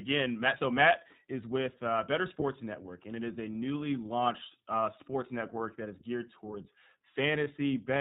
again, Matt. So Matt is with uh, Bettor Sports Network, and it is a newly launched uh, sports network that is geared towards fantasy betting